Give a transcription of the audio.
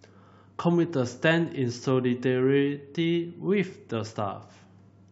commuter stand in solidarity with the staff